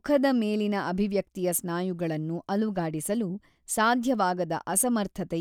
ಮುಖದ ಮೇಲಿನ ಅಭಿವ್ಯಕ್ತಿಯ ಸ್ನಾಯುಗಳನ್ನು ಅಲುಗಾಡಿಸಲು ಸಾಧ್ಯವಾಗದ ಅಸಮರ್ಥತೆಯು